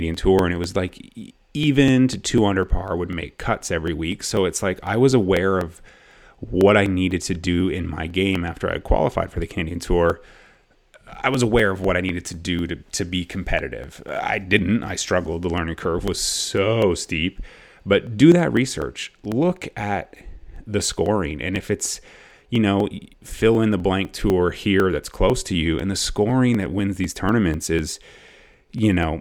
Tour and it was like even to two under par would make cuts every week. So it's like I was aware of what I needed to do in my game after I qualified for the Canadian Tour I was aware of what I needed to do to, to be competitive. I didn't. I struggled. The learning curve was so steep. But do that research. Look at the scoring. And if it's, you know, fill in the blank tour here that's close to you, and the scoring that wins these tournaments is, you know,